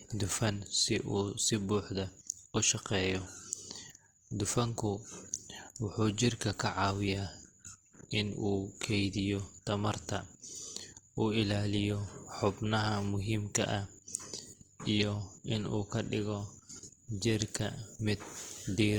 dufan si uu si buuxda u shaqeeyo. Dufanku wuxuu jirka ka caawiyaa in uu kaydiyo tamarta, uu ilaaliyo xubnaha muhiimka ah, iyo in uu ka dhigo jirka mid diiran.